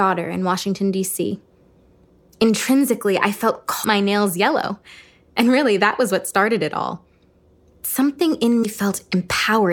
daughter in Washington, D.C. Intrinsically, I felt called my nails yellow and really, that was what started it all. Something in felt empowered